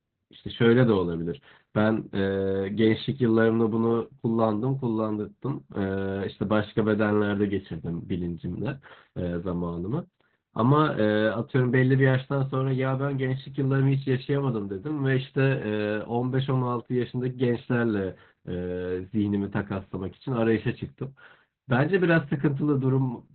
işte şöyle de olabilir. Ben e, gençlik yıllarımda bunu kullandım, kullandırdım. Ee, işte başka bedenlerde geçirdim bilincimle e, zamanımı. Ama e, atıyorum belli bir yaştan sonra ya ben gençlik yıllarımı hiç yaşayamadım dedim ve işte e, 15-16 yaşındaki gençlerle e, zihnimi takaslamak için arayışa çıktım. Bence biraz sıkıntılı durum,